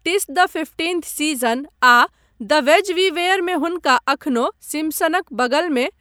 टिस द fifteenth season ' आ 'the ways we where ' मे हुनका एखनो सिम्पसनक बगलमे